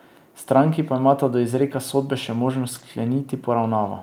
Stranki pa imata do izreka sodbe še možnost skleniti poravnavo.